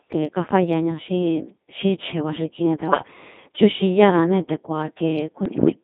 ike káfayaña xí xá chje̱ba̱ xi kine̱ te̱ku̱a̱ chjúxiyára̱anee̱ te̱ku̱a̱ i̱ke kúnímíra̱